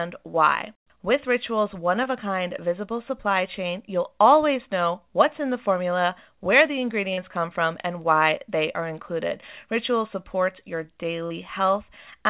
why. With Ritual's one of a kind visible supply chain, you'll always know what's in the formula, where the ingredients come from, and why they are included. Ritual supports your daily health,